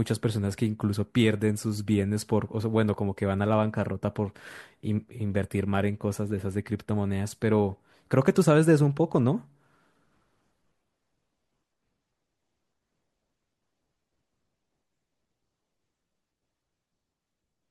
muchas personas que incluso pierden sus bienes por, o sea, bueno, como que van a la bancarrota por in- invertir mal en cosas de esas de criptomonedas, pero creo que tú sabes de eso un poco, ¿no?